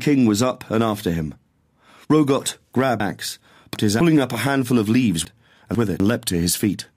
King was up and after him. Rogot grabbed his axe, pulling up a handful of leaves with it, and leapt to his feet.